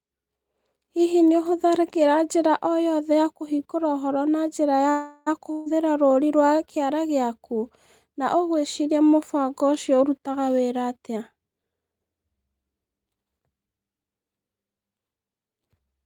Hihi nĩ ũhũthagĩra njĩra o yothe ya kũhingũra ũhoro na njĩra ya kũhũthĩra rũri rwa kĩara gĩaku? Na ũgwĩciria mũbango ũcio ũrutaga wĩra atĩa?